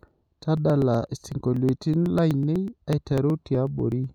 tadala siongoiliotin lainei aiteru tiabori